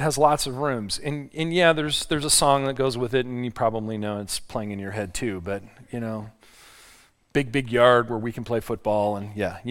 has lots of rooms. And, and yeah, there's, there's a song that goes with it, and you probably know it's playing in your head too, but you know, big, big yard where we can play football, and yeah, you